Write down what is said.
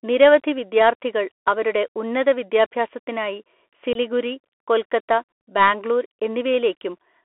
നിരവധി വിദ്യാർത്ഥികൾ അവരുടെ ഉന്നത വിദ്യാഭ്യാസത്തിനായി സിലിഗുരി, കൊൽക്കത്ത, ബാംഗ്ലൂർ എന്നിവയിലേക്കും